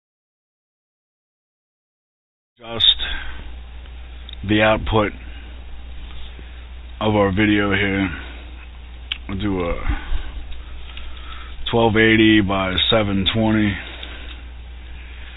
I'm going to adjust the output of our video here. We'll do a 1280 by 720.